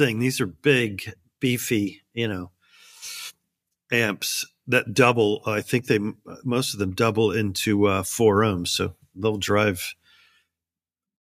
thing. These are big, beefy, you know, amps that double. I think they most of them double into uh, four ohms, so they'll drive